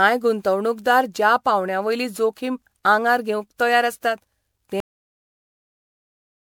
कांय गुंतवणूकदार ज्या पांवड्यावयली जोखीम आंगार घेवंक तयार आसतात तें